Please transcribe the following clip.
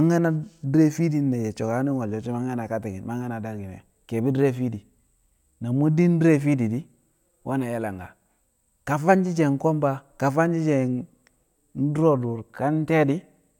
mangke̱ na di̱re̱ fiidi ye̱ so̱ wolsho shi̱ mangke̱ na kati̱ki̱ne mangke̱ na dadki̱ne̱ ke̱e̱bi̱ di̱re̱ fiidi na muddin di̱re̱ fiidi di̱ wani̱ ye̱ langka ka fanshi̱ ko̱mba ka fanshi̱ she̱ du̱ro̱ duur ka te̱e̱ di̱